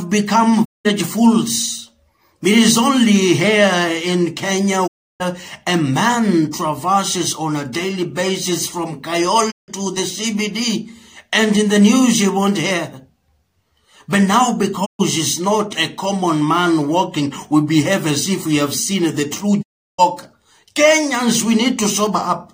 become village fools. It is only here in Kenya where a man traverses on a daily basis from Kayole to the CBD and in the news you won't hear. But now because it's not a common man walking, we behave as if we have seen the true Walker. Kenyans, we need to sober up.